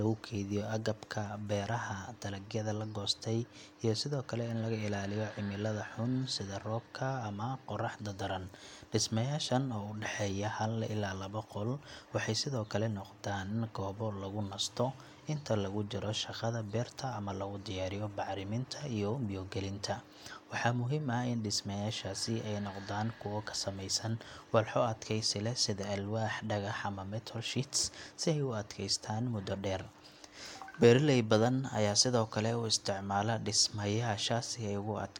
lagu kaydiyo agabka beeraha, dalagyada la goostay iyo sidoo kale in laga ilaaliyo cimilada xun sida roobka ama qoraxda daran. Dhismayaashan oo u dhexeeya hal ilaa laba qol waxay sidoo kale noqdaan goobo lagu nasto inta lagu jiro shaqada beerta ama lagu diyaariyo bacriminta iyo biyo gelinta. Waxaa muhiim ah in dhismayaashaasi ay noqdaan kuwo ka samaysan walxo adkaysi leh sida alwaax, dhagax ama metal sheets si ay u adkeystaan muddo dheer. Beeraley badan ayaa sidoo kale u isticmaala dhismayaasha si ay ugu